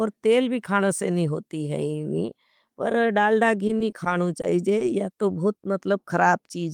तेल भी खाना से नहीं होती हैं इनी पर डालडा घी नहीं खानो चाहिए। ये तो बहुत मतलब खराब चीज